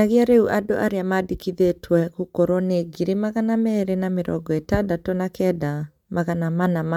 rĩu andu arĩa mandĩkithĩtwe gukorwo nĩ ngiri magana meri ma mĩrongo ĩtandatu na kenda, magana mana ma